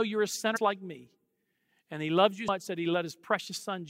you're a sinner like me. And He loves you much that He let His precious Son,